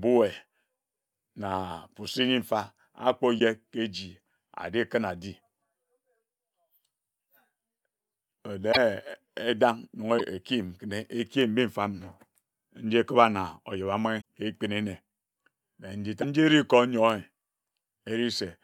mbuea na busiki mfa akpuye ke eji adikuna adi eeh de eeh edan nga ekiyim ken eyim mbimfam nji ekiba na ojebambinghe ke ekpini nne na njitad nji ere kor onyoer erese